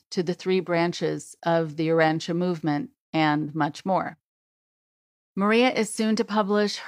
to the three branches of the Urantia movement, and much more. Maria is soon to publish